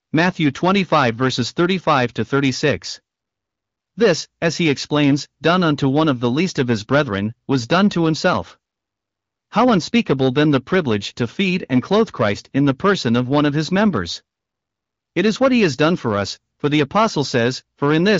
Matthew 25 verses 35 to 36. This, as he explains, done unto one of the least of his brethren, was done to himself. How unspeakable then the privilege to feed and clothe Christ in the person of one of his members! It is what he has done for us, for the Apostle says, For in this,